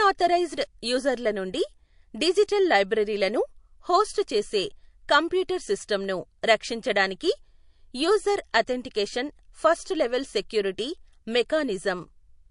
Unauthorised user ల నుండి digital లైబ్రరీలను హోస్ట్ చేసే కంప్యూటర్ సిస్టమ్ ను రక్షించడానికి user authentication first level security mechanism.